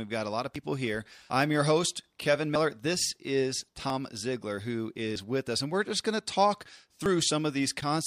we've got a lot of people here. I'm your host, Kevin Miller. This is Tom Ziglar, who is with us. And we're just going to talk through some of these concepts